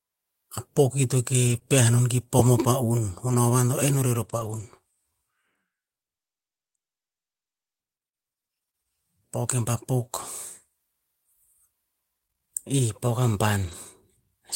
a pok ito keh peha non ki pom a pa'un o novan enn e nor rer a pa'un. Pok en pa puk, i pok a ban a